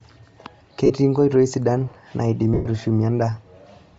Ketii nkoitoi sidain naidimi atushumie endaa